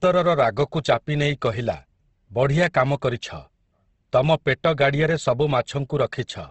ଭିତରର ରାଗକୁ ଚାପିନେଇ କହିଲା, ବଢ଼ିଆ କାମ କରିଛ, ତମ ପେଟ ଗାଡ଼ିଆରେ ସବୁ ମାଛଙ୍କୁ ରଖିଛ ।